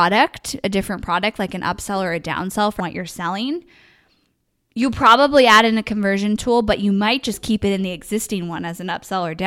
product, a different product, like an upsell or a downsell from what you're selling you probably add in a conversion tool, but you might just keep it in the existing one as an upsell or